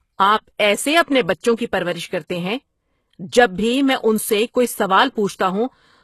آپ ایسے اپنے بچوں کی پرورش کرتے ہیں؟ جب بھی میں ان سے کوئی سوال پوچھتا ہوں